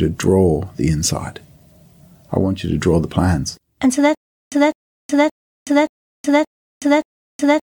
to draw the inside. I want you to draw the plans. And so that's